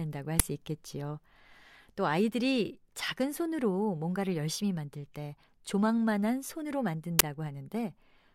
할 수 있겠지요. 또 아이들이 작은 손으로 뭔가를 열심히 만들 때 조막만한 손으로 만든다고 하는데